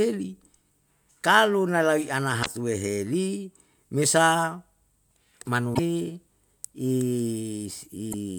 heli kalu nalai ana hatue heli me sa manuwai si